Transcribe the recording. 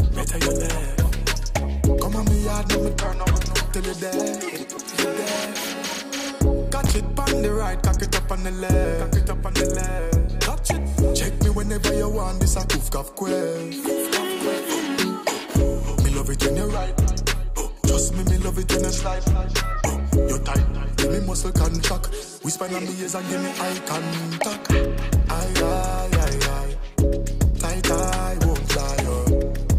Better you left. Come on me yard, let me turn up till you're dead. You're dead. Catch it on the right, cock it up on the left. Cock it up on the left. Touch it. Check me whenever you want. This a goof cough quest. Me love it when you right. Trust me, me love it when you slide. You tight. Give me muscle contract. Whisper on me ears and give me eye contact. Eye